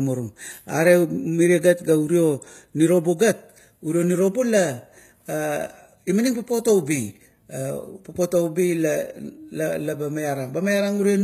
muru. Are mire gat, urio nirobu gat, uro nirobu la a imaning papot oubi, apopot oubi la, bamaiarang, bamaiarang ure